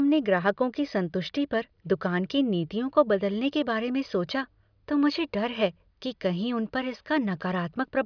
हमने ग्राहकों की संतुष्टि पर दुकान की नीतियों को बदलने के बारे में सोचा तो मुझे डर है कि कहीं उन पर इसका नकारात्मक